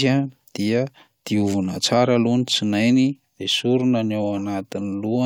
a dia diovina tsara aloha ny tsinainy, esorina ny ao anatin'ny lohany